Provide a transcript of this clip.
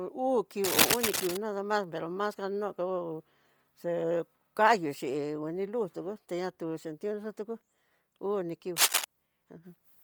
Uu, uu kii uu oni kii nadamás pero mas kano hó, xekayo xhi ngueni luz tiúx teña tu xhintió xhin tuku uu ni kivii.